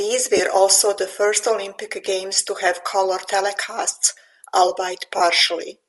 These were also the first Olympic Games to have color telecasts, albeit partially.